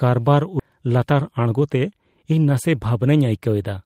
ᱠᱟᱨᱵᱟᱨ ᱞᱟᱛᱟᱨ ᱟᱬᱜᱳ ᱛᱮ ᱤᱧ ᱱᱟᱥᱮ ᱵᱷᱟᱵᱽᱱᱟᱧ ᱟᱹᱭᱠᱟᱹᱣ ᱮᱫᱟ ᱾